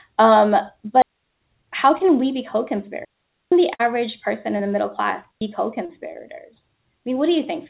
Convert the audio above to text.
Um, but how can we be co conspirators? can the average person in the middle class be co conspirators? I mean, what do you think,